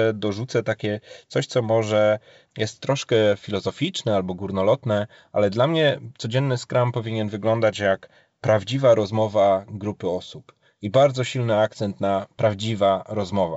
dorzucę takie coś, co może jest troszkę filozoficzne albo górnolotne, ale dla mnie codzienny Scrum powinien wyglądać jak prawdziwa rozmowa grupy osób i bardzo silny akcent na prawdziwa rozmowa.